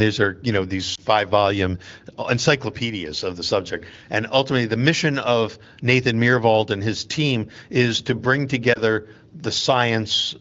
these are you know these five volume encyclopedias of the subject. And ultimately, the mission of Nathan Myhrvold and his team is to bring together the science